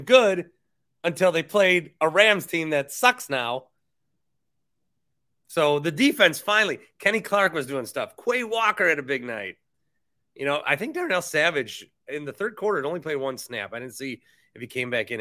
good until they played a Rams team that sucks now so the defense finally, Kenny Clark was doing stuff. Quay Walker had a big night. You know, I think Darnell Savage in the third quarter only played one snap. I didn't see if he came back in